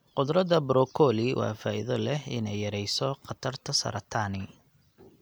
Khudradda brokoli waa faa'iido leh inay yareyso khatarta saratani.